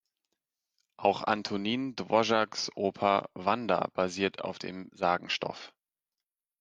Auch Antonín Dvořáks Oper "Wanda" basiert auf dem Sagenstoff.